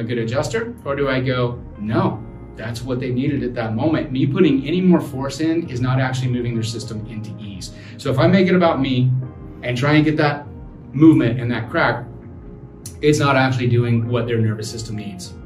a good adjuster? Or do I go, no, that's what they needed at that moment. Me putting any more force in is not actually moving their system into ease. So if I make it about me and try and get that movement and that crack, it's not actually doing what their nervous system needs.